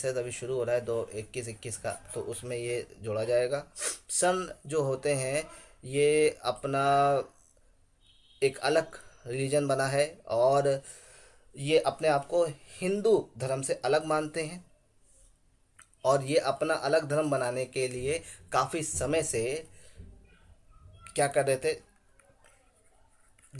अभी शुरू हो रहा है दो इक्कीस इक्कीस का तो उसमें ये जोड़ा जाएगा सन जो होते हैं ये अपना एक अलग रिलीजन बना है और ये अपने आप को हिंदू धर्म से अलग मानते हैं और ये अपना अलग धर्म बनाने के लिए काफ़ी समय से क्या कर रहे थे